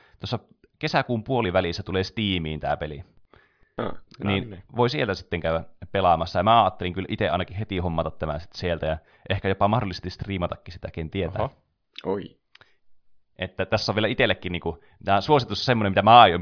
tuossa kesäkuun puolivälissä tulee Steamiin tämä peli. No, niin, niin voi sieltä sitten käydä pelaamassa. Ja mä ajattelin kyllä itse ainakin heti hommata tämän sieltä ja ehkä jopa mahdollisesti striimatakin sitä, ken tietää. Oho. Oi että tässä on vielä itsellekin, niin kuin, tämä suositus on semmoinen, mitä mä aion